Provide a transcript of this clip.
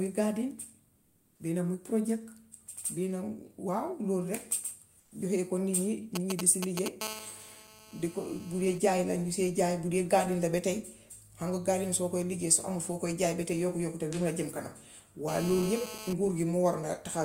muy garden, benna muy project, benna waaw loolu rekk, defee ko nii nii nit ñi di si liggéey, di ko, bu dee jaay la ñu see jaay. Bu dee garden la ba tay. Xam nga garden soo koy liggéey soo amul foo koo jaay be tay yokk yokkute du manee jem kanam. Waaye loolu yépp nguur gi moo waroon a taxawee